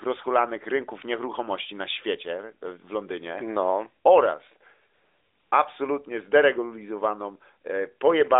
rozhulanych rynków nieruchomości na świecie w Londynie no. oraz absolutnie zderegulizowaną, e, pojebaną